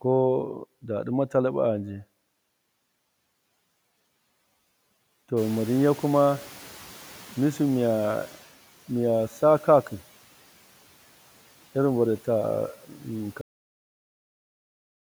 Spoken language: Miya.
ko da ɗima talaɓɨ a nji. to mɨrr rɨnya kuma misin miya sa kakɨ irin vare ta